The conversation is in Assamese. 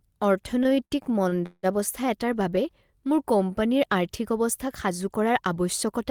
অৰ্থনৈতিক মন্দাৱস্থা এটাৰ বাবে মোৰ কোম্পানীৰ আৰ্থিক অৱস্থাক সাজু কৰাৰ আৱশ্য়কতাই